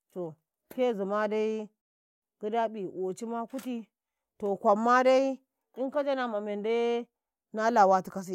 to kezi ma dai gidaƃi oci ma kuti to kwam ma dai in ka jana ma menda ye nala watikasi